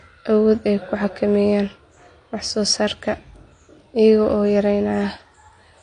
awood ay ku xakameeyaan waxsoosaarka iyaga oo yareynaya